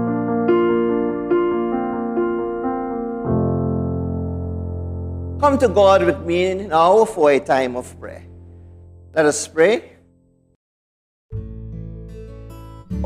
Come to God with me now for a time of prayer. Let us pray.